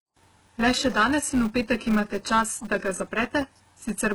Le še danes in v petek imate čas, da ga zaprete, sicer